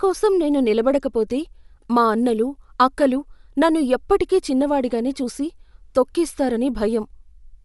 కోసం నేను నిలబడకపోతే, మా అన్నలు, అక్కలు నన్ను ఎప్పుటికీ చిన్నవాడిగానే చూసి, తొక్కేస్తారని భయం.